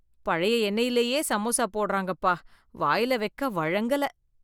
பழைய எண்ணெயிலேயே சமோசா போடறாங்கப்பா, வாயில வெக்க வழங்கல.